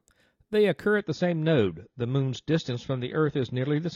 They occur at the same node, the moon's distance from the Earth is nearly the